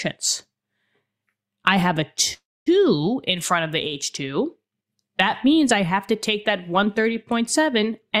I have a 2 in front of the H2. That means I have to take that 130.7